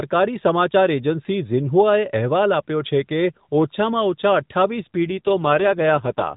સરકારી સમાચાર એજન્સી ઝિન્હુઆએ અહેવાલ આપ્યો છે કે, ઓછામાં ઓછા અઠ્ઠાવીસ પીડિતો માર્યા ગયા હતા,